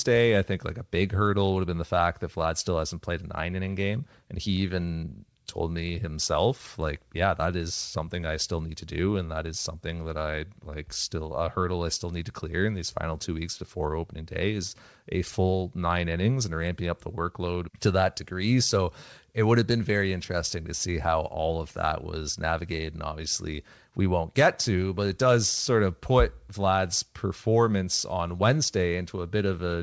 Wednesday. I think like a big hurdle would have been the fact that Vlad still hasn't played a nine inning game. And he even told me himself like yeah that is something i still need to do and that is something that i like still a hurdle i still need to clear in these final two weeks before opening day is a full nine innings and ramping up the workload to that degree so it would have been very interesting to see how all of that was navigated and obviously we won't get to but it does sort of put vlad's performance on wednesday into a bit of a